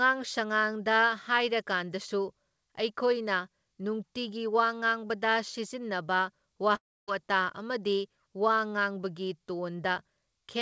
ꯁꯉꯥꯡꯗ ꯍꯥꯏꯔꯀꯥꯟꯗꯁꯨ ꯑꯩꯈꯣꯏꯅ ꯅꯨꯡꯇꯤꯒꯤ ꯋꯥ ꯉꯥꯡꯕꯗ ꯁꯤꯖꯤꯟꯅꯕ ꯋꯥꯍꯩ ꯋꯥꯇꯥ ꯑꯃꯗꯤ ꯋꯥ ꯉꯥꯡꯕꯒꯤ ꯇꯣꯟꯗ